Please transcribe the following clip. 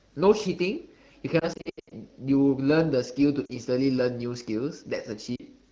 no cheating you cannot say you learn the skill to instantly learn new skills that's a cheat